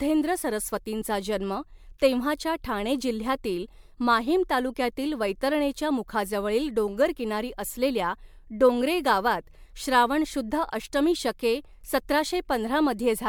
अनिऋद्धेंद्र सरस्वतींंचा जन्म तेव्हाच्या ठाणे जिल्ह्यातील माहीम तालुक्यातील वैतरणेच्या मुखाजवळील डोंगरकिनारी असलेल्या डोंगरेगावात श्रावण शुद्ध अष्टमी शके सतराशे पंधरा मध्ये